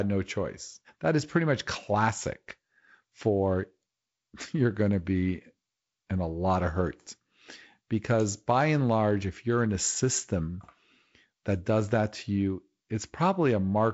no choice. That is pretty much classic for you're going to be in a lot of hurt. Because by and large, if you're in a system that does that to you, it's probably a marker